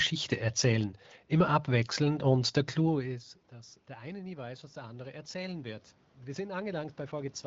Geschichte erzählen. Immer abwechselnd und der Clou ist, dass der eine nie weiß, was der andere erzählen wird. Wir sind angelangt bei Folge